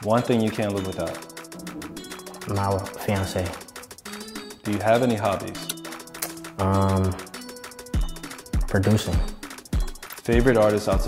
One thing you can't live without? My fiance. Do you have any hobbies? Um, producing. Favorite artist outside